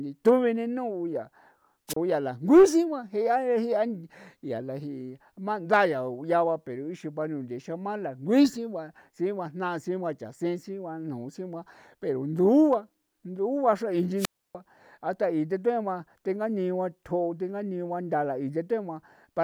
ni thueba la ku yaa la sunjuiba jea jia yaa la ji'i mandaya pero ixin pa nundexiya malasiguin ba sigua jna sigua ndasen sigua pero ndua ndua xreen xindua a ta the ti tethu'an ba thengani ba tjoo thengani ba nthaa la ese thema